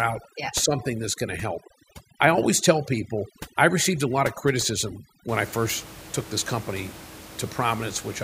out yeah. something that's going to help. I always tell people I received a lot of criticism when I first took this company to prominence, which